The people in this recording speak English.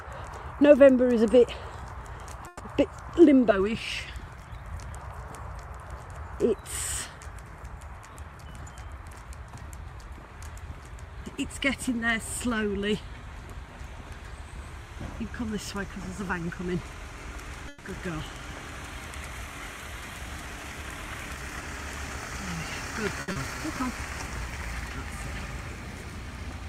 November is a bit limbo-ish. It's it's getting there slowly. You come this way because there's a van coming. Good girl. Good girl. Look on.